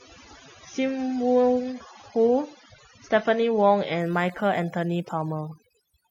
Sim Wong Hoo Stephanie Wong and Michael Anthony Palmer